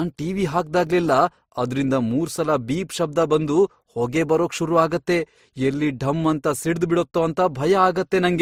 TV. ಹಾಕ್ದಾಗ್ಲೆಲ್ಲಾ ಅದ್ರಿಂದ ಮೂರ್ಸಲ ಬೀಪ್ ಶಬ್ದ ಬಂದು ಹೊಗೆ ಬರೋಕ್ ಶುರು ಆಗತ್ತೆ! ಎಲ್ಲಿ ಢಂ ಅಂತ ಸಿಡ್ದ್ಬಿಡತ್ತೋ ಅಂತ ಭಯ ಆಗತ್ತೆ ನಂಗೆ.